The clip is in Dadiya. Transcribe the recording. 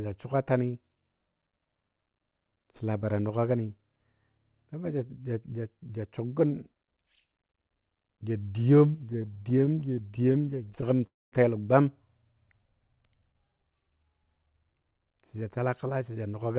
ja sʊg a tani, səla ba da nuga gəni. Na ba ja ja ja sʊg gən, ja diyem ja diyem ja diyem ja jəgəm telo gwam sə ja tala kəla sə ja nuga